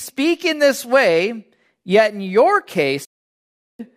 speak in this way, yet in your case,